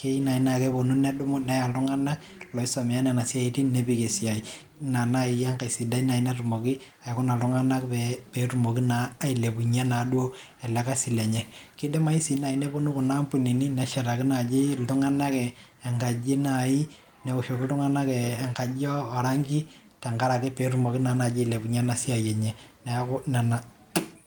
naaji naa keya iltung'anak ooisomeya inasiai ninye naaji enkae sidai kedimayu naaji neshet enkaji newoshoki iltung'anak orangi pee etumoki ailepunye ena siai enye, pee